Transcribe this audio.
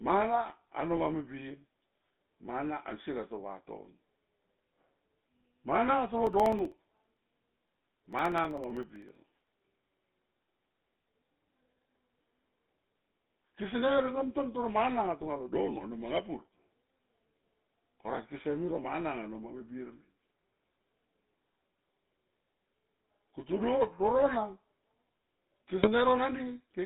Mana ano ma me bir mana ansier ato vatono mana atolo dono mana no ma me bir kese ne ring ngom tom toro mana anga tanga lo dono ano manga pur orait kese mi ro mana manga me bir min ko todov na kese ne ro nani keke